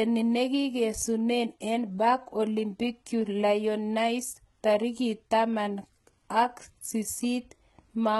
negigesunen en parc Olympique Lyonnais tarigit tamana ka sisit